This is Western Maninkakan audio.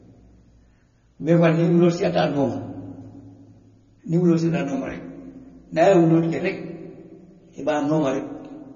niŋ ali muruuta jee, niŋ wuloolu siyaata a nooma, niŋ wuloolu siyaata a nooma rek, niŋ a ye wuloolu je rek a be a nooma rek